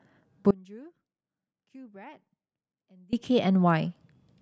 D K N Y